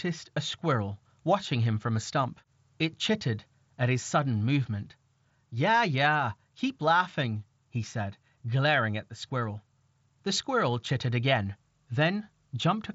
noticed a squirrel watching him from a stump. It chittered at his sudden movement. Yeah, yeah, Keep laughing, he said, glaring at the squirrel. The squirrel chittered again, then jumped